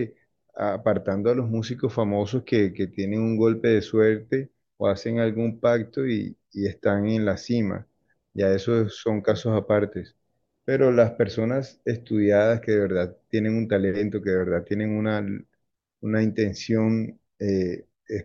apartando a los músicos famosos que, que tienen un golpe de suerte o hacen algún pacto y, y están en la cima ya esos son casos apartes. Pero las personas estudiadas que de verdad tienen un talento, que de verdad tienen una, una intención eh, es